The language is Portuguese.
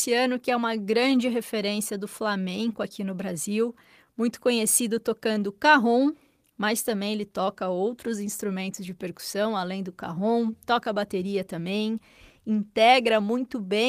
Luciano, que é uma grande referência do flamenco aqui no Brasil, muito conhecido tocando carrom, mas também ele toca outros instrumentos de percussão além do carrom, toca bateria também, integra muito bem